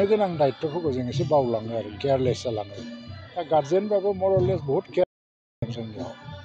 गोनां दायित्त'फोरखौ जों एसे बावलाङो आरो केयारलेस जालाङो दा गार्जेनफ्राबो मरलेस बहुद केयारलेस जोंनियाव